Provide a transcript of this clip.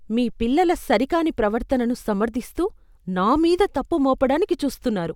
మీ పిల్లల సరికాని ప్రవర్తనను సమర్థిస్తూ, నా మీద తప్పు మోపడానికి చూస్తున్నారు.